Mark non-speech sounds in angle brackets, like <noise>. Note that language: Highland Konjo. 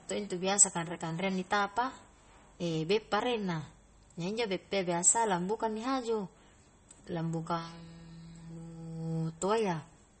todo intu biasa kanre kanreang ni tapa, <hesitation> beppa arenna, na injo beppayya biasa lambukang ni haju, lambukang nu <hesitation> toayya,